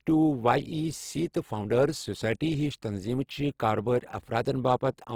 واے E C, تہٕ founders society ہِش تنظیمہٕ چھِ کاربٲری افرادَن باپتھ